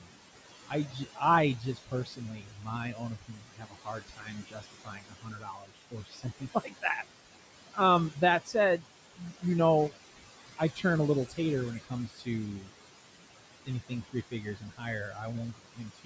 I just personally, in my own opinion, have a hard time justifying $100 for something like that. Um, that said, you know, I turn a little tater when it comes to anything three figures and higher. I won't going